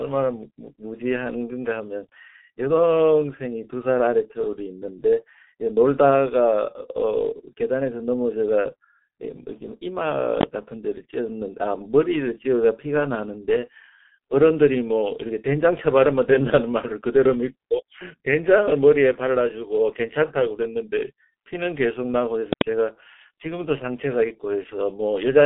얼마나 무, 무- 무지한 건가 하면 여동생이 두 살 아래 터울이 있는데 이제 놀다가 어, 계단에서 넘어져가 예, 뭐 이렇게 이마 같은 데를 찧었는데 아, 머리를 찧어가 피가 나는데 어른들이 뭐 이렇게 된장채 바르면 된다는 말을 그대로 믿고 된장을 머리에 발라주고 괜찮다고 그랬는데 피는 계속 나고 해서 제가 지금도 상처가 있고 해서 뭐 여자니까